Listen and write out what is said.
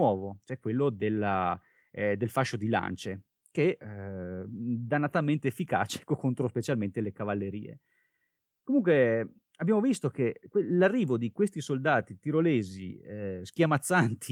nuovo, cioè quello della, eh, del fascio di lance, che è eh, dannatamente efficace ecco, contro specialmente le cavallerie. Comunque abbiamo visto che l'arrivo di questi soldati tirolesi eh, schiamazzanti,